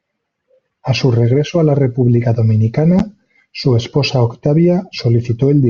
A su regreso a la República Dominicana, su esposa Octavia solicitó el